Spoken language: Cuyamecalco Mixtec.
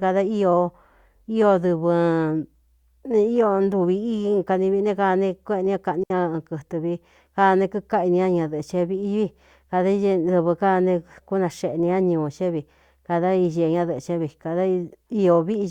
kāda ío dɨvɨ ne ío ntuvi ín kani viꞌi ne kaa ne kuéꞌeni ñá kaꞌni a n kɨtɨ vi kaa ne kikáꞌa inñá ñadɨ̄ꞌxe viꞌi vi kada dɨvɨ káa ne kúnaxeꞌ nī ñá ñuu xé vi kadá ixi é ñádɨ̄ꞌché vi kāda iō víꞌ